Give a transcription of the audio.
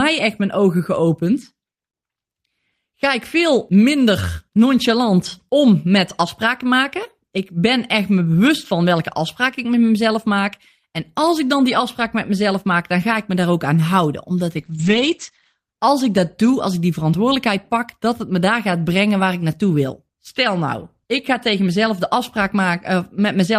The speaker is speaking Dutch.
mij echt mijn ogen geopend, Kijk veel minder nonchalant om met afspraken maken. Ik ben echt me bewust van welke afspraak ik met mezelf maak. En als ik dan die afspraak met mezelf maak, dan ga ik me daar ook aan houden. Omdat ik weet, als ik dat doe, als ik die verantwoordelijkheid pak, dat het me daar gaat brengen waar ik naartoe wil. Stel nou, ik ga tegen mezelf de afspraak maken, eh, met mezelf